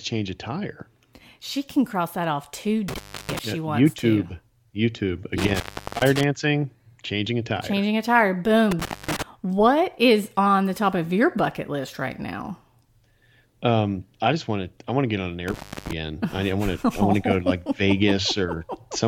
change a tire. She can cross that off today if yeah, she wants YouTube, to. YouTube. dancing, changing a tire. Changing a tire. Boom, What is on the top of your bucket list right now? Um, I just want to. I want to get on an again. I, I want to. I want to go to like Vegas or